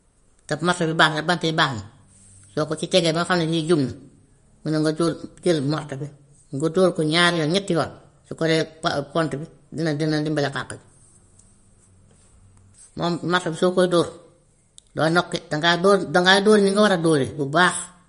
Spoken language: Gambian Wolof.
te marto bi baax na bant yi baax na soo ko si tegee ba nga xam ne lii jub na mun nga dóor jël marto bi nga dóor ko ñaari yoon ñetti yoon, su ko dee po- pont bi dina dina dimbale xànk bi. Moom marto bi soo koy dóor, doo noqqi dangay dóor dangay dóor ni nga war a dóoree bu baax